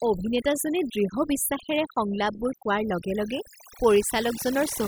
অভিনেতাজনে দৃঢ় বিশ্বাসেৰে সংলাপবোৰ কোৱাৰ লগে লগে পৰিচালকজনৰ